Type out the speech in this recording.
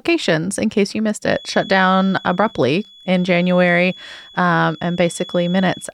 locations, in case you missed it, shut down abruptly in January um, and basically minutes